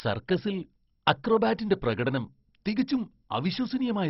സർക്കസിൽ അക്രോബാറ്റിന്റെ പ്രകടനം തികച്ചും അവിശ്വസനീയമായിരുന്നു!